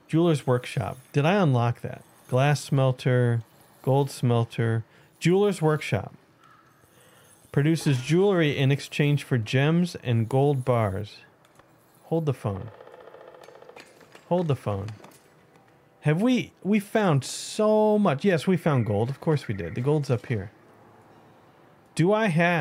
jeweler's workshop. Did I unlock that? Glass smelter, gold smelter, jeweler's workshop. Produces jewelry in exchange for gems and gold bars. Hold the phone. Hold the phone. Have we we found so much? Yes, we found gold. Of course we did. The gold's up here. Do I have